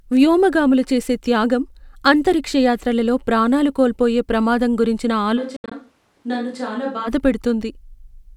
వ్యోమగాములు చేసే త్యాగం, అంతరిక్ష యాత్రలలో ప్రాణాలు కోల్పోయే ప్రమాదం గురించిన ఆలోచన నన్ను చాలా బాధపెడుతుంది.